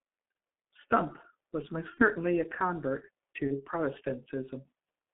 Stumpp was most certainly a convert to Protestantism.